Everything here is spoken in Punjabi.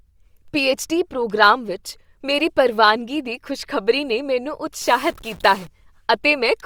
ਪੀਐੱਚਡੀ ਪ੍ਰੋਗਰਾਮ ਵਿੱਚ ਮੇਰੀ ਪ੍ਰਵਾਨਗੀ ਦੀ ਖੁਸ਼ਖ਼ਬਰ ੀ ਨੇ ਮੈਨੂੰ ਉਤਸ਼ਾਹਿਤ ਕੀਤਾ ਹੈ ਅਤੇ ਮੈਂ